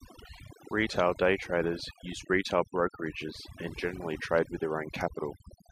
Retail day traders use retail brokerages and generally trade with their own capital.